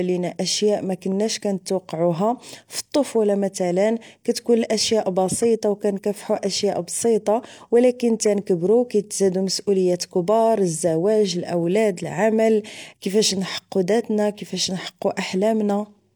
علينا اشياء ماكناش كنتوقعوها في الطفولة مثلا كتكون الاشياء بسيطة كنكافحو اشياء بسيطة كنكبرو كيتزادو المسؤوليات كبار الزواج الاولاد العمل كيفاش نحققو داتنا كيفاش نحققو احلامنا